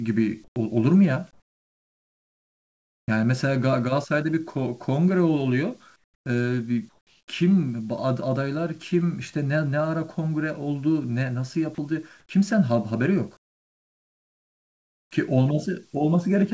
gibi ol- olur mu ya? Yani mesela Ga- Galatasaray'da bir ko- kongre oluyor. E, bir, kim ad- adaylar kim işte ne ne ara kongre oldu ne nasıl yapıldı kimsenin ha- haberi yok. Ki olması olması gereken